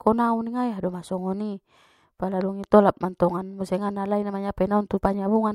au ning ayah doma songoni pala dungi tolap mantongan musengan alai na manyapai naon tu panyabungan